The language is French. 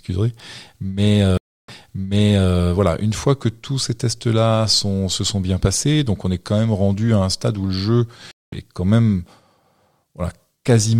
m'excuserez, mais euh, voilà, une fois que tous ces tests-là se sont bien passés, donc on est quand même rendu à un stade où le jeu est quand même voilà, quasiment